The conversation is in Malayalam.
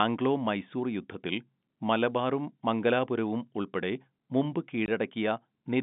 ആംഗ്ലോ മൈസൂർ യുദ്ധത്തിൽ, മലബാറും മംഗലാപുരവും ഉൾപ്പെടെ മുമ്പ് കീഴടക്കിയ